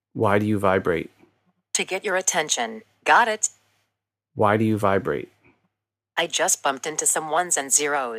Why do you vibrate? To get your attention. Got it. Why do you vibrate? I just bumped into some ones and zeros.